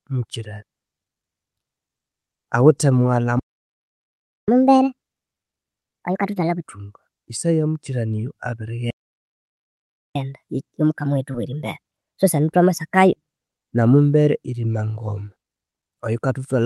Mukyirania, awithe muwalha Mumbere oyo kathuthwalha buthunga Isaya Mukyirania oyu abiriyenda yomukama wethu owerimbere so sehenu thwamasakayo na Mumbere Iramangoma oyukathuthwalha